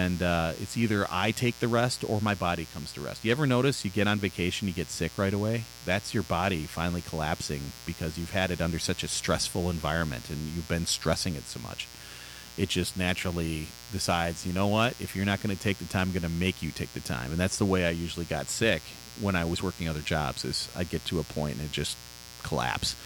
uh, it's either I take the rest or my body comes to rest. You ever notice you get on vacation, you get sick right away? That's your body finally collapsing because you've had it under such a stressful environment and you've been stressing it so much. It just naturally decides, you know what? If you're not going to take the time, I'm going to make you take the time. And that's the way I usually got sick when I was working other jobs. Is I'd get to a point and it just collapse.